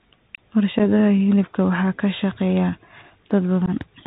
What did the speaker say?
Warshadaha hilibka waxaa ka shaqeeya dad badan.